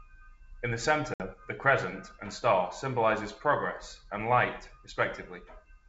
In the centre, the crescent and star symbolizes progress and light respectively.